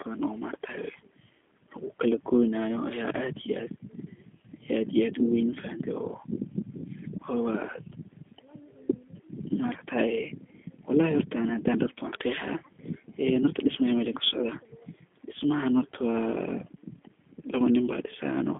badan ,lagu kala goynayo ayaa aad iyo aad u weyn mafahante owaa maaragtaye. Hadi horta aan daho wanqehaya walahi dhismo ayan mejaan kasocoto ,dhismahan horto labaa nin baa dhisayan oo